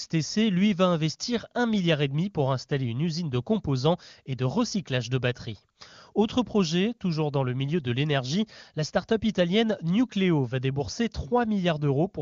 XTC, lui, va investir 1 milliard et demi pour installer une usine de composants et de recyclage de batteries. Autre projet, toujours dans le milieu de l'énergie, la start-up italienne Nucleo va débourser 3 milliards d'euros pour